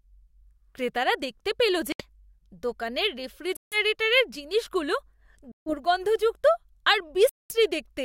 ক্রেতারা দেখতে পেল যে, দোকানের রেফ্রিজারেটরের জিনিসগুলো দুর্গন্ধযুক্ত আর বিশ্রী দেখতে।